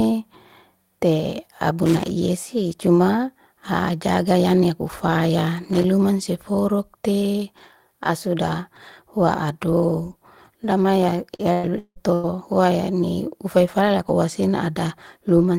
me te abuna iyesi, cuma hajaga ya niya kufaya ni luman sifuruk te asuda hua aduw. Lama ya luto hua ya ni ufeifala lako wasina adu human